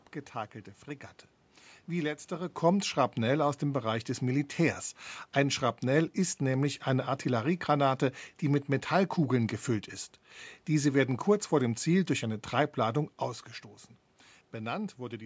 abgetakelte Fregatte. Wie letztere kommt Schrapnell aus dem Bereich des Militärs. Ein Schrapnell ist nämlich eine Artilleriegranate, die mit Metallkugeln gefüllt ist. Diese werden kurz vor dem Ziel durch eine Treibladung ausgestoßen. Benannt wurde